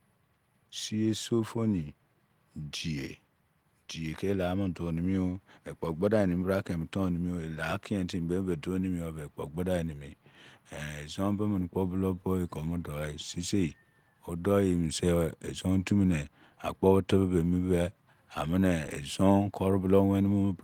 sulesitoni du ye diye kelanidienimio ekpo gbidanimi bra keni ke emutonimi elakiyen tirio bebo doiyobe ekpo gbidanimi ezon be mini kpo bulou eh ko omudou sisi odoi eyiniae ezon otu mini akpo tebe emi be amine ezon kuri bulou weni mo